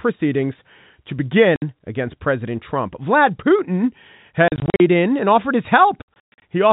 proceedings to begin against President Trump. Vlad Putin has weighed in and offered his help. He